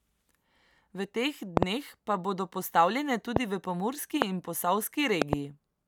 V teh dneh pa bodo postavljene tudi v Pomurski in Posavski regiji.